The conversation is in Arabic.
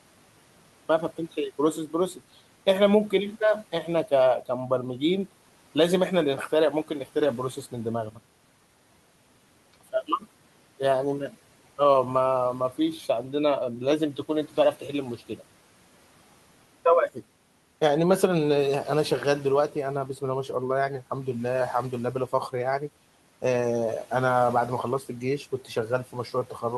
فبتمشي بروسيس بروسيس احنا ممكن احنا احنا ك... كمبرمجين لازم احنا اللي نخترع ممكن نخترع بروسيس من دماغنا فاهمة يعني ما... اه ما ما فيش عندنا لازم تكون انت تعرف تحل المشكلة ده واحد يعني مثلا آه، انا شغال دلوقتي انا بسم الله ما شاء الله يعني الحمد لله الحمد لله بلا فخر يعني آه، انا بعد ما خلصت الجيش كنت شغال في مشروع التخرج